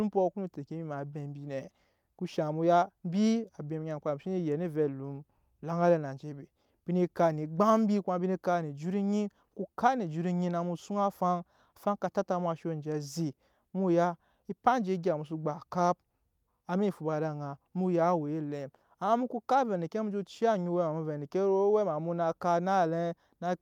Alumpɔ oŋke ne tɛmake mbi em'abe mbi nɛ eŋke shaŋ mu ya embi ambe nyankpa embi xsene yɛn ovɛ alum laŋa alɛ na enje be mbi nee kp ne egbam mbi kuma mbi nee kap ne ejut enyi ku kap ne ejut enyi na mu suŋ afaŋ, afaŋ ka tata mu ansho anje aze mu ya empa nje egya mu so gba kap har mu fu ba ed'aŋa mu ya á we elɛm amma mu ko kap vɛ endeke ne mu je ciya wɛma mu vɛ endeke ro owɛma mu na kap naŋ elɛm na